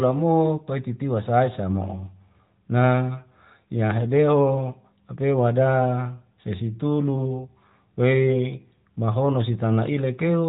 mo pai titiwa sae sa mo'o na yahedeho ape wa da sai si tulu wei mahono si tana ilek keu